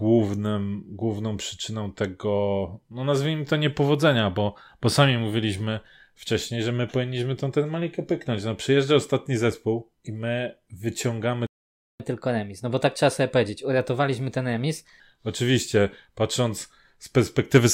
głównym, główną przyczyną tego, no nazwijmy to niepowodzenia, bo, bo sami mówiliśmy, wcześniej, że my powinniśmy tą ten malikę pyknąć. No przyjeżdża ostatni zespół i my wyciągamy tylko remis. No bo tak trzeba sobie powiedzieć. Uratowaliśmy ten remis. Oczywiście, patrząc z perspektywy